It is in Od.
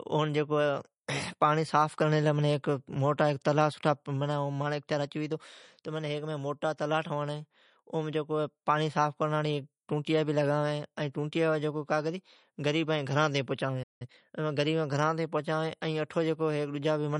جکو ھی پانڑیا صاف کری ۔ مانجا اختیارھی تو ھیک موٹا تلاھ ٹھواڑی این صاف پانڑیا جا ٹوٹیا لگاوین ، این غریبا جی گھرا تاےئین پجاوی این ھیک